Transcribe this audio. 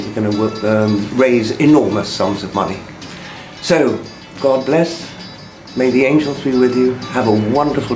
you're going to um, raise enormous sums of money. So, God bless. May the angels be with you. Have a wonderful